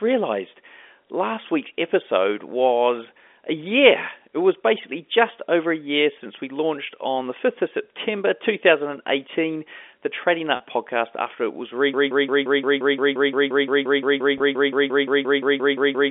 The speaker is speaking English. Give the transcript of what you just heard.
realized last week's episode was a year. It was basically just over a year since we launched on the 5th of September 2018 the Trading Nut podcast after it was rebranded